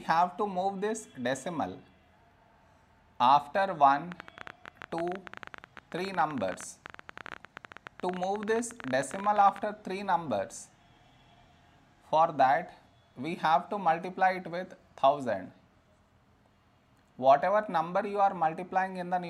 have to move this decimal after 1, 2, 3 numbers to move this decimal after three numbers for that we have to multiply it with 1000 whatever number you are multiplying in the